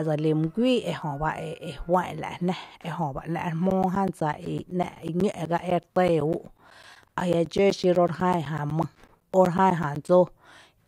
dselí mý guíi ejöba e juá’n’ la’ jnⱥ ejö ba ‘nⱥⱥ’ re jmóo jan dsa i ñǿ’ gá ere tɇɇ úú’ ajia’ dxǿ xiroó ere ján jan mý o re ján jan dsóo